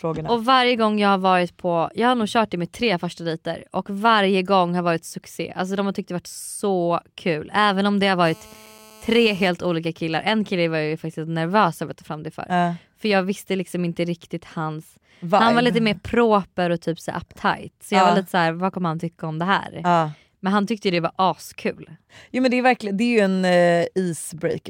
frågorna. Och varje gång jag har varit på, jag har nog kört det med tre första dejter och varje gång har varit succé. Alltså de har tyckt det varit så kul. Även om det har varit tre helt olika killar. En kille var jag ju faktiskt nervös över att ta fram det för. Äh. För jag visste liksom inte riktigt hans... Vibe. Han var lite mer proper och typ så uptight. Så jag ja. var lite såhär, vad kommer han tycka om det här? Ja. Men han tyckte det var askul. Jo men det är, verkligen, det är ju en uh, icebreaker.